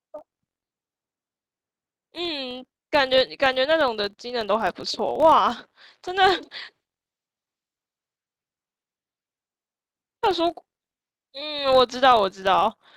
嗯，感觉感觉那种的技能都还不错，哇，真的特殊，嗯，我知道我知道，